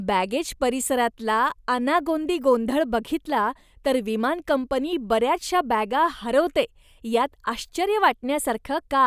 baggage परिसरातला अनागोंदी गोंधळ बघितला तर विमान कंपनी बऱ्याचशा बॅगा हरवते यात आश्चर्य वाटण्यासारखं